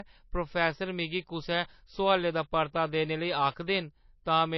professor मिगी कुसै सोआलै दा परता देने लेई आखदे न तां